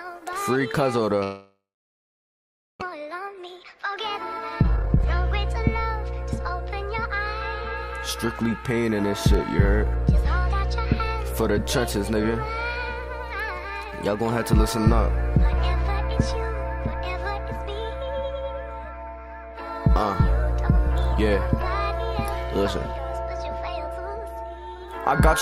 Free Cuzzo though. Strictly pain in this shit, you heard? For the trenches, nigga. Y'all gonna have to listen up. Uh, yeah. Listen. I got